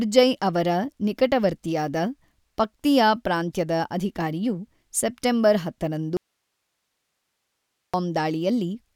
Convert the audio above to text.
ಕರ್ಜೈ ಅವರ ನಿಕಟವರ್ತಿಯಾದ, ಪಕ್ತಿಯಾ ಪ್ರಾಂತ್ಯದ ಅಧಿಕಾರಿಯು, ಸೆಪ್ಟೆಂಬರ್ ಹತ್ತರಂದು ಬಾಂಬ್ ದಾಳಿಯಲ್ಲಿ